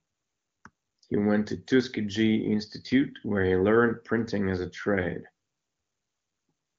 He went to Tuskegee Institute, where he learned printing as a trade.